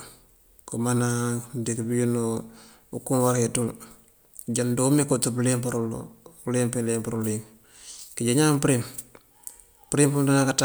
këmana mëndíŋ wín uko unwará wí ţul nëjá ndoon mee kawëţ pëleemparul wul uleemp wí leemparul wink. Këjá ñaan përim, përim pëmënţandana puŋ